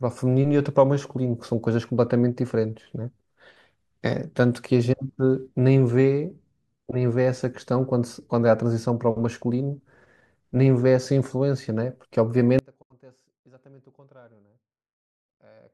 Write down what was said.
para o feminino e outro para o masculino, que são coisas completamente diferentes, né? É, tanto que a gente nem vê, nem vê essa questão quando, se- quando é a transição para o masculino nem vê essa influência, né? Porque obviamente acontece exatamente o contrário, né? Eh,